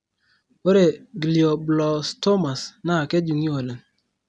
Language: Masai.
ore glioblastomas naa kejung'I oleng